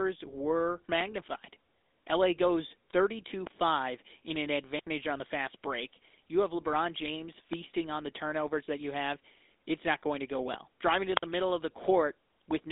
were magnified. LA goes 32 5 in an advantage on the fast break. You have LeBron James feasting on the turnovers that you have it's not going to go well. Driving to the middle of the court with